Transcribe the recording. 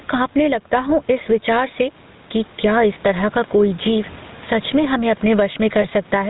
कांपने लगता हूँ इस विचार से कि क्या इस तरह का कोई जीव सच में हमें अपने वश में कर सकता